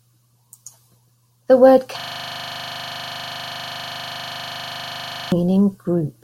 The word meaning group.